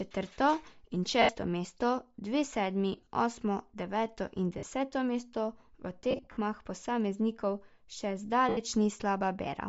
Četrto in šesto mesto, dve sedmi, osmo, deveto in deseto mesto v tekmah posameznikov še zdaleč ni slaba bera.